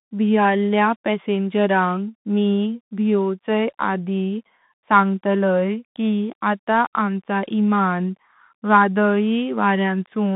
भीयाल्या पेसेनजारंग मी भीयवच्या आदी सांगटलै की आता आमचा विमान वाढली वाऱ्यांसून